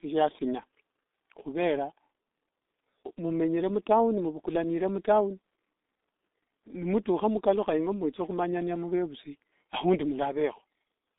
siasinya khuvera mumenyere mutown muvukulanire mutown nimutukha nimukalukha ingo mbu mwitsa khumanyana muvevusi aundi muri aveho